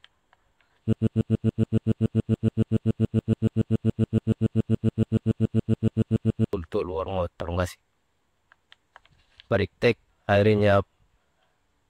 tul, tul worŋoka ti turŋasi. Barik tek aa irin jaa